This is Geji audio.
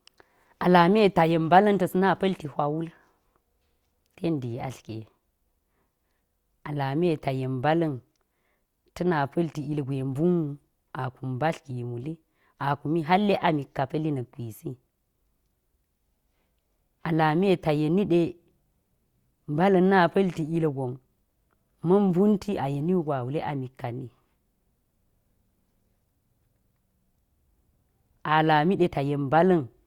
A lami ta yen mbala̱n ta̱s na pa̱lti hwa wul ten dii atl ge, a lami ta yen mbala̱n ta na pa̱lti ilgwe mbun wu, a kum mbadl gi muli, a kumi halle amik kaa na pa̱lti na̱k gwisi. A lami ye ta yeni ɗe mbala̱n na pa̱lti ilgon ma̱n mbumti a yeni wugo a wule amik kani. A lami ɗe ta yen mbala̱n